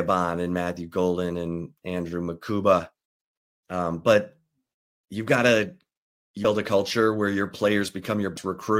Bond and Matthew Golden and Andrew McCuba. Um, but you've got to you've build a culture where your players become your best recruiters,